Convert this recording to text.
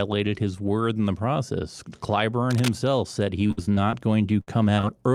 violated his word in the process. Clyburn himself said he was not going to come out